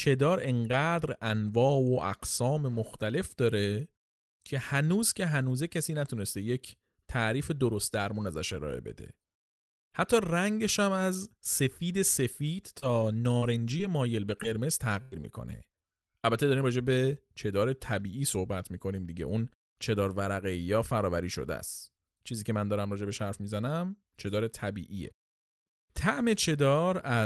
چدار انقدر انواع و اقسام مختلف داره که هنوز که هنوزه کسی نتونسته یک تعریف درست درمون ازش ارائه بده حتی رنگش هم از سفید سفید تا نارنجی مایل به قرمز تغییر میکنه البته داریم راجع به چدار طبیعی صحبت میکنیم دیگه اون چدار ورقه یا فراوری شده است چیزی که من دارم راجع بهش حرف میزنم چدار طبیعیه طعم چدار